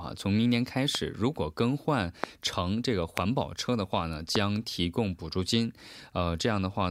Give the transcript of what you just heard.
哈，从明年开始，如果更换成这个环保车的话呢，将提供补助金。呃，这样的话